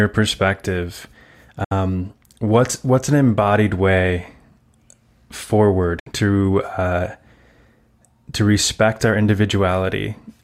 your perspective um, what's what's an embodied way forward to uh, to respect our individuality